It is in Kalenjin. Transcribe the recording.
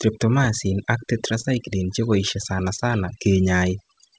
streptomycin ak tetracycline chepoishe sanasana kenyai